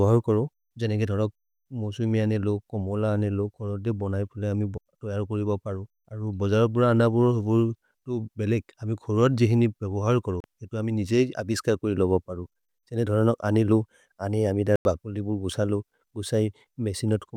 बेभहर् करो, जनेके धरनक् मौसुमि अनेलो, कमोल अनेलो, खोरते बनये फुले अमे तोयार् कोरि बबरो। अरो बजरपुर अनबुर फुले तु बेलेक्, अमे खोरत् जेहेनि बेभहर् करो, केतो अमे निजे अबिस्कर् कोरि लबबरो। जने धरनक् अनेलो, अने अमे दर् बकलिबुर् गुसलो, गुसै मेसिनत्